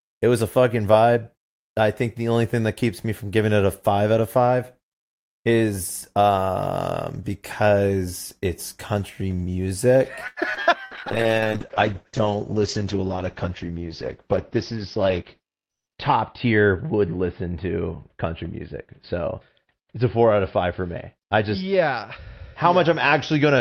it was a fucking vibe. I think the only thing that keeps me from giving it a five out of five is um, because it's country music, and I don't listen to a lot of country music. But this is like top tier would listen to country music. So it's a four out of five for me. I just yeah. How yeah. much I'm actually gonna